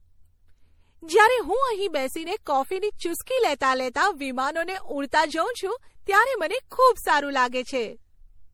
જ્યારે હું અહીં બેસીને કોફીની ચૂસકી લેતાં લેતાં વિમાનોને ઉડતા જોઉં છું ત્યારે મને ખૂબ સારું લાગે છે.